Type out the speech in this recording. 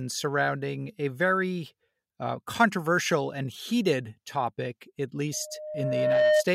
surrounding a very uh, controversial and heated topic, at least in the United States